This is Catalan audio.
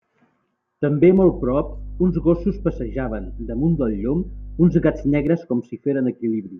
També molt prop, uns gossos passejaven, damunt del llom, uns gats negres com si feren equilibri.